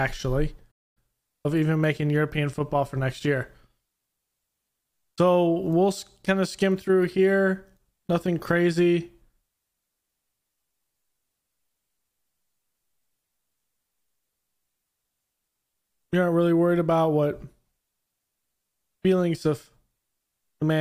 actually, of even making European football for next year. So we'll kind of skim through here. Nothing crazy. We aren't really worried about what feelings of the